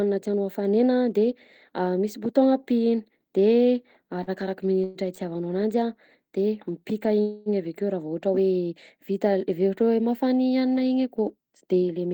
hanigna tiànao hafanena de misy bouton-gna pihina de arakaraka minitra itiavanao ananjy a de mipika iny avakeo raha vao ohatra hoe vita ohatra hoe mafana iny hanigna iny akao de le